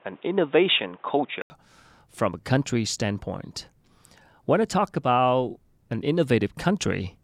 an innovation culture from a country standpoint. When I talk about an innovative country,